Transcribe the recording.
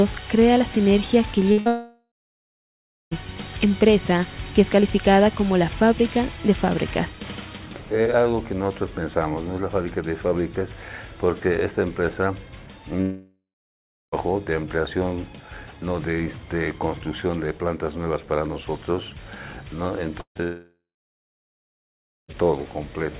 crea la sinergia que lleva empresa que es calificada como la fábrica de fábricas. Es algo que nosotros pensamos, no es la fábrica de fábricas, porque esta empresa nos trabajo de ampliación, ¿no? de, construcción de plantas nuevas para nosotros, entonces todo completo